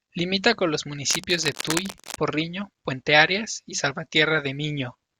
Limita con los municipios de Tui, Porriño, Puenteareas y Salvatierra de Miño.